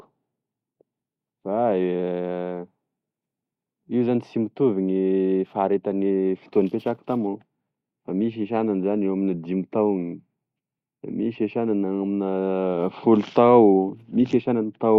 da io zany sy mitovy gne faharetagne fotoa nipetrahako tamignao da misy e sagnany zany eo amine dimy tao da misy gne sagnany eo amina folo tao misy e sagnany tao